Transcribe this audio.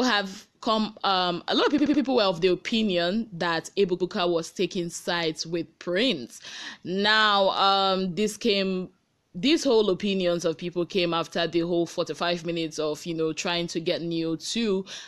have come um, a lot of people were of the opinion that Ebuka was taking sides with Prince. Now um, this came these whole opinions of people came after the whole 45 minutes of you know trying to get Neo to